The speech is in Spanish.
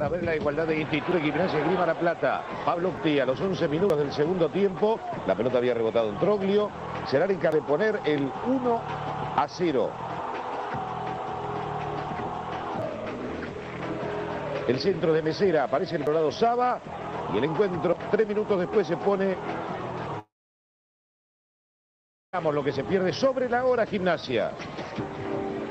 ver la igualdad de Instituto y Gimnasia Grima La Plata. Pablo Corti a los 11 minutos del segundo tiempo. La pelota había rebotado en Troglio. Será el encargado de poner el 1 a 0. El centro de Mesera aparece el Colorado Saba. Y el encuentro, tres minutos después, se pone veamos lo que se pierde sobre la hora gimnasia.